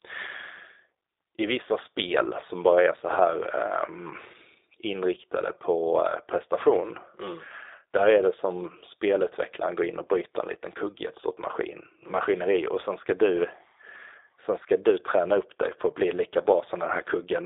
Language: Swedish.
i vissa spel som bara är så här um, inriktade på eh, prestation, mm. där är det som spelutvecklaren går in och bryter en liten kugge i ett stort maskin, maskineri och sen ska du Sen ska du träna upp dig på att bli lika bra som den här kuggen